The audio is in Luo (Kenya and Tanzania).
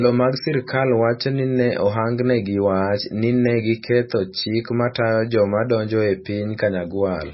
mag sirkal wacho ni ne ohangnegi wach ni ne "giketho chike matayo joma donjo e piny Kanyagwal".